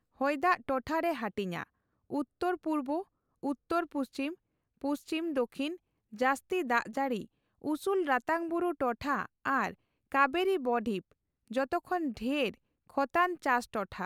ᱪᱟᱥᱼᱦᱚᱭᱫᱟᱜ ᱴᱚᱴᱷᱟᱨᱮ ᱦᱟᱹᱴᱤᱧᱟ, ᱩᱛᱛᱚᱨᱼᱯᱩᱨᱵᱚ, ᱩᱛᱛᱚᱨᱼᱯᱩᱪᱷᱤᱢ ᱯᱩᱪᱷᱤᱢ, ᱫᱚᱠᱷᱤᱱ, ᱡᱟᱹᱥᱛᱤ ᱫᱟᱜ ᱡᱟᱹᱲᱤ, ᱩᱥᱩᱞ ᱨᱟᱛᱟᱝ ᱵᱩᱨᱩ ᱴᱚᱴᱷᱟ ᱟᱨ ᱠᱟᱵᱮᱨᱤ ᱵᱚᱼᱰᱷᱤᱢ (ᱡᱚᱛᱚᱠᱷᱚᱱ ᱰᱷᱮᱨ ᱠᱷᱚᱛᱟᱱ ᱪᱟᱥ ᱴᱚᱴᱷᱟ)